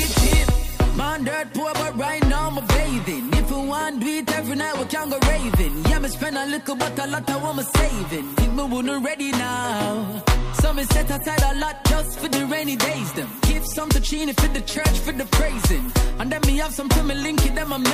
bathing If I want do it every night, we can go raving Yeah, me spend a little but a lot, I want me saving Keep me wound not ready now So me set aside a lot just for the rainy days them Give some to Chini for the church, for the praising And then me have some to me link it, them I'm